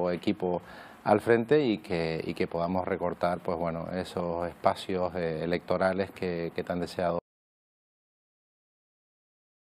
equipo al frente y que, podamos recortar pues bueno, esos espacios eh, electorales que, tan deseados